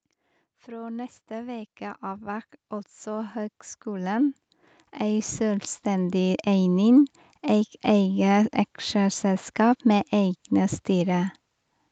Frå neste veke av vert altså høgskulen ei sjølvstendig eining, eit eige aksjeselskap med eige styre.